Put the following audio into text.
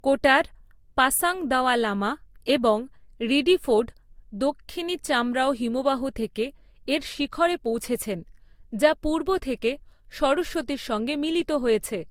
কোটার, পাসাং দাওয়া লামা এবং রিডিফোর্ড, দক্ষিণী চামরাও হিমবাহ থেকে এর শিখরে পৌঁছেছেন যা পূর্ব থেকে সরস্বতীর সঙ্গে মিলিত হয়েছে।